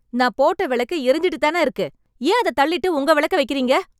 நான் போட்ட வெளக்கு எரிஞ்சுட்டுத் தான இருக்கு, ஏன் அத தள்ளிட்டு உங்க வெளக்க வைக்கிறீங்க.